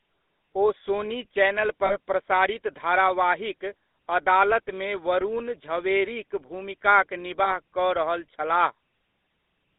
ओ Sony channel प्रसारित धारावाहिक अदालतमे वरुण झवेरीक भूमिकाक निबाह कऽ रहल छलाह।